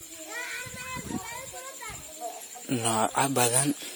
Noocyo badan